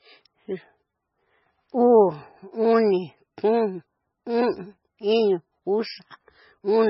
uu, uni, kü, uü, iñu, uxa, una.